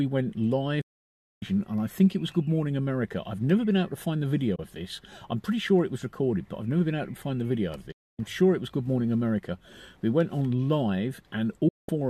we went live television, and I think it was Good Morning America. I've never been able to find the video of this. I'm pretty sure it was recorded, but I've never been able to find the video of this. I'm sure it was Good Morning America. We went on live, and all four